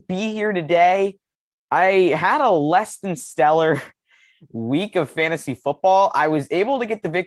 be here today. I had a less than stellar week of fantasy football. I was able to get the